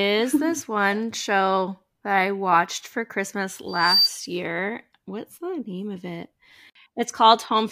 is this one show that I watched for Christmas last year. What's the name of it? It's called Home